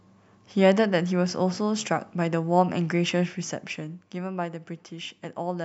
he added that he was also struck by the warm and gracious reception given by the British at all